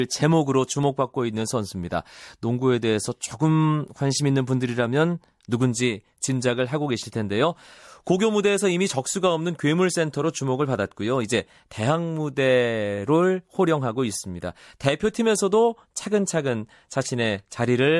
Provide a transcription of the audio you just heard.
제목으로 주목받고 있는 선수입니다. 농구에 대해서 조금 관심 있는 분들이라면 누군지 짐작을 하고 계실 텐데요. 고교 무대에서 이미 적수가 없는 괴물센터로 주목을 받았고요. 이제 대학 무대를 호령하고 있습니다. 대표팀에서도 차근차근 자신의 자리를